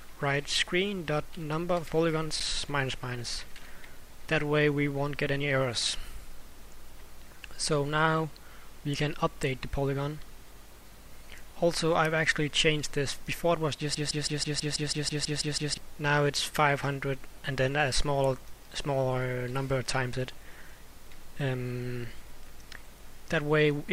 write screen dot number of polygons minus minus. That way we won't get any errors. So now we can update the polygon. Also I've actually changed this. Before it was just Now it's 500 and then a smaller smaller number times it. Um, that way